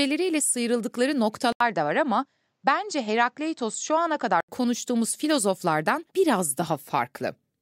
düşünceleriyle sıyrıldıkları noktalar da var ama bence Herakleitos şu ana kadar konuştuğumuz filozoflardan biraz daha farklı.